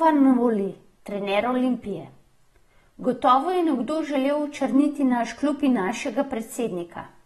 Vanoli, trener Olimpije: "Gotovo je nekdo želel očrniti naš klub in našega predsednika.